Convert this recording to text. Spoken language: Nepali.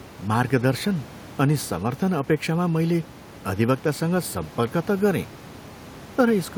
मार्गदर्शन अनि समर्थन अपेक्षामा मैले अधिवक्तासँग सम्पर्क त गरेँ, तर यसको